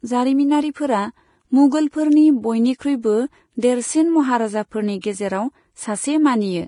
जारिमिनारिफोरा मुगलफोरनि बयनिख्रुइबो देरसिन महाराजाफोरनि गेजेराव सासे मानियो।